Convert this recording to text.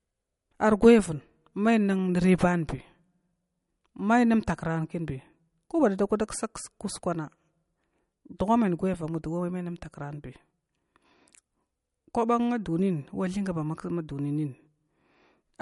Argwayan mai rubanbi mai nmtakrabi, koba dada ka da ksak ksag kuskwana dugha man gwayava mund mai nmtakranbi kwaba duniya thung bama duniyin,